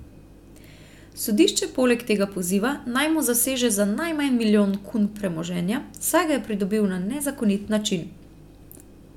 Sodišče poleg tega poziva, naj mu zaseže za najmanj milijon kun premoženja, saj ga je pridobil na nezakonit način.